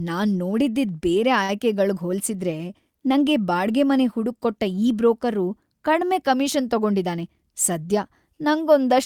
ನಾನ್ ನೋಡಿದ್ದಿದ್‌ ಬೇರೆ ಆಯ್ಕೆಗಳ್ಗ್ ಹೋಲ್ಸಿದ್ರೆ ನಂಗೆ ಬಾಡ್ಗೆ ಮನೆ ಹುಡುಕ್ಕೊಟ್ಟ ಈ ಬ್ರೋಕರ್ರು ಕಡ್ಮೆ ಕಮಿಷನ್‌ ತಗೊಂಡಿದಾನೆ, ಸದ್ಯ ನಂಗೊಂದಷ್ಟ್‌